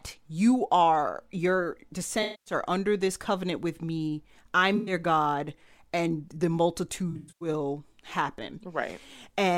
you are, your descendants are under this covenant with me. I'm their God, and the multitudes will happen. Right.